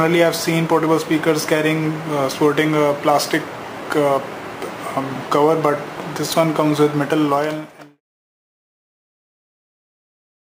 generally I've seen portable speakers carrying uh, sporting a plastic uh, um, cover but this one comes with metal loyal and let me just tell you that uh, the pack